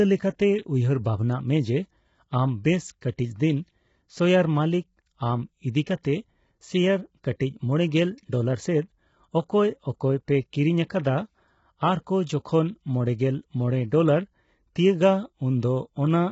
ᱞᱮᱠᱟᱛᱮ, ᱩᱭᱠᱟᱹᱨ ᱵᱷᱟᱵᱱᱟᱭ ᱢᱮ ᱡᱮ ᱟᱢ ᱵᱮᱥ ᱠᱟᱴᱤᱪᱫᱤᱱ ᱥᱳᱭᱟᱨ ᱢᱟᱞᱤᱠ᱾ ᱟᱢ ᱤᱫᱤᱠᱟᱛᱮᱜ ᱥᱮᱭᱟᱨ ᱠᱟᱴᱤᱪ ᱢᱚᱲᱮᱜᱮᱞ ᱰᱚᱞᱟᱨ ᱥᱮᱫ ᱚᱠᱚᱭ ᱚᱠᱭ ᱯᱮ ᱠᱤᱨᱤᱧ ᱟᱠᱟᱫᱟ ᱟᱨ ᱠᱚ ᱡᱚᱠᱷᱚᱱ ᱢᱚᱲᱮᱜᱮᱞ ᱢᱚᱲᱮ ᱰᱚᱞᱟᱨ ᱛᱤᱭᱟᱜᱟ ᱩᱱᱫᱚ ᱚᱱᱟ